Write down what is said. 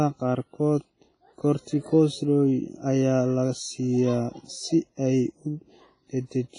qaarkood, corticosteroids ayaa la siiyaa si ay u dedejiyaan